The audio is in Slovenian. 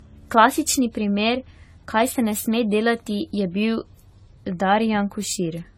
Klasični primer, kaj se ne sme delati, je bil Darijan Košir.